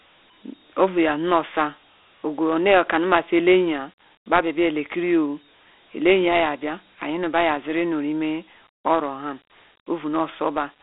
oʊu noh soh okani ndi-enyi wah bia nu bia bia beh-elekirir elo enyi bia lekiriri oou ntumasi bah ovu nah so bah